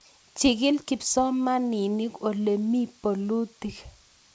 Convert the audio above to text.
chikili kipsomaninik ole mi bolutik